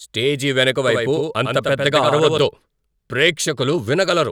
Stage వెనుక వైపు అంత పెద్దగా అరవొద్దు. ప్రేక్షకులు వినగలరు.